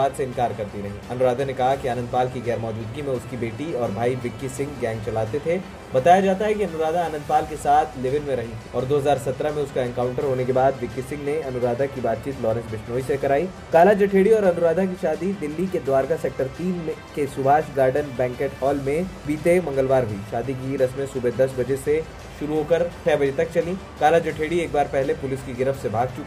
बात से इनकार करती रही अनुराधा ने कहा कि आनंदपाल की गैर मौजूदगी में उसकी बेटी और भाई बिक्की सिंह गैंग चलाते थे बताया जाता है कि अनुराधा आनंदपाल के साथ लिविन में रही और 2017 में उसका एनकाउंटर होने के बाद विक्की सिंह ने अनुराधा की बातचीत लॉरेंस बिश्नोई से कराई काला जठेड़ी और अनुराधा की शादी दिल्ली के द्वारका सेक्टर तीन के सुभाष गार्डन बैंकेट हॉल में बीते मंगलवार हुई शादी की रस्में सुबह दस बजे से शुरू होकर छह बजे तक चली काला जठेड़ी एक बार पहले पुलिस की गिरफ्त से भाग चुका